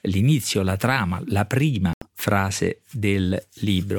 l'inizio, la trama, la prima frase del libro.